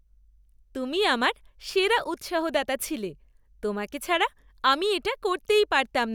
তুমি আমার সেরা উৎসাহদাতা ছিলে! তোমাকে ছাড়া আমি এটা করতেই পারতাম